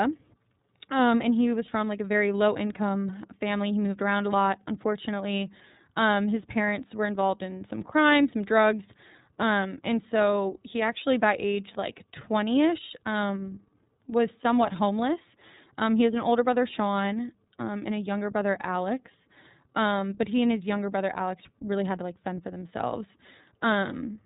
Um, and he was from like a very low income family. He moved around a lot, unfortunately. Um, his parents were involved in some crime, some drugs. Um, and so he actually, by age like 20 ish, um, was somewhat homeless. Um, he has an older brother, Sean, um, and a younger brother, Alex. Um, but he and his younger brother, Alex, really had to like fend for themselves. Um,